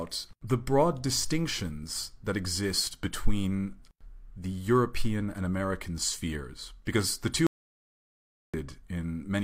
the broad distinctions that exist between the European and American spheres, because the two conflated in many